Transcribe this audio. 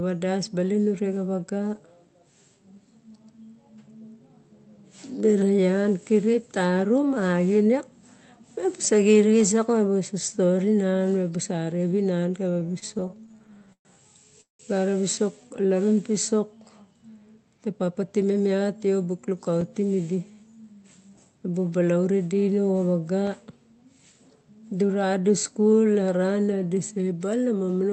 vadas balin ure xa vaga, mira ian kirip tarum, axien iak, mi sa xirixis iat so stori nan, mebusa are vi nan tava visok, egara visok, iarun pisok papa timem iat io buk lukautim idi balaure di, no xa waga, dura du skul ara na disable na momonong